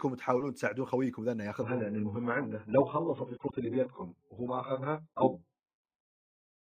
تحاولون تساعدون خويكم ذا انه ياخذها لان المهمه عنده لو خلصت الكروت اللي بيدكم وهو ما اخذها او